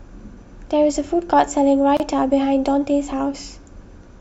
there is a food court selling Raita behind Donte's house